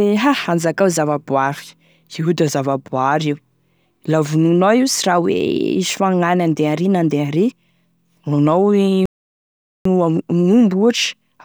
hoe anzakao ny zava-boary, io da zava-boary io, la vonoinao io da sy raha hoe hisy fagnahiny mandeha ary na mandeha ary, la vonoinao gne ao aomby ohatry,